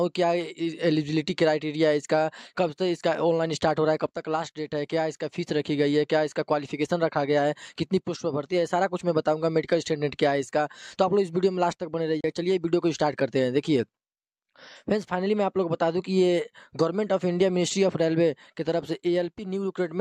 हूँ क्या eligibility criteria है इसका कब से इसका ऑनलाइन स्टार्ट हो रहा है कब तक लास्ट डेट है क्या इसका फीस रखी गई है क्या इसका क्वालिफिकेशन रखा गया है कितनी पोस्ट पर भर्ती है सारा कुछ मैं बताऊँगा मेडिकल स्टैंडर्ड क्या है इसका तो आप लोग इस वीडियो में लास्ट तक बने रहिए चलिए वीडियो को स्टार्ट करते हैं देखिए फ्रेंड्स फाइनली मैं आप लोग को बता दूं कि ये government of India ministry of railway की तरफ से एएलपी न्यू रिक्रूटमेंट